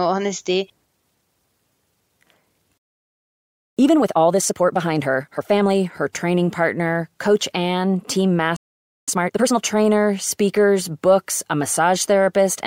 all honesty. Even with all this support behind her, her family, her training partner, Coach Ann, Team Massmart, the personal trainer, speakers, books, a massage therapist,